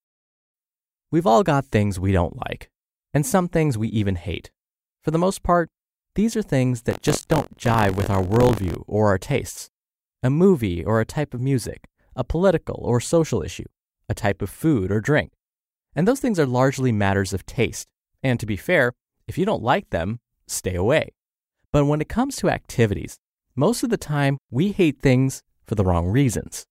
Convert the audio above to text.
We've all got things we don't like, and some things we even hate. For the most part, these are things that just don't jive with our worldview or our tastes. A movie or a type of music, a political or social issue, a type of food or drink. And those things are largely matters of taste. And to be fair, if you don't like them, stay away. But when it comes to activities, most of the time we hate things for the wrong reasons.